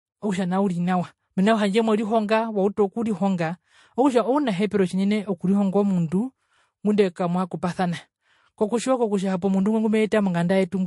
okutja nao uri nawa. Mena rokutja werihonga, wauta okurihonga okutja ounahepero tjinene okurihonga omundu ngundee kamwa kupasana, kokutjiwa kutja hapo omundu ngo ngumeeta monganda yetu